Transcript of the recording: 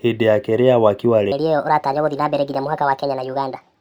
hĩndĩ ya kerĩ ya waki wa reri iyo uratanywogũthii nambere nginya mũhaka wa kenya na ũgandage Translation